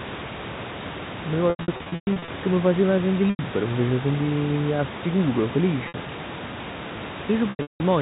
m'arricord pecchè m' facev sentì libero, m' facev sentì al sicuro, felice. Se c' penz mo